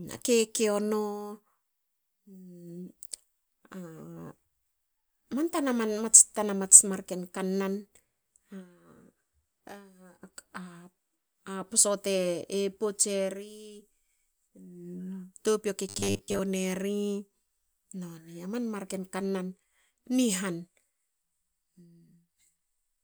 na kekiono a man tana man. mats tana mats marken kannan. A pso te pots eri. topioko e kekeniono eri. noni aman marken kannan ni han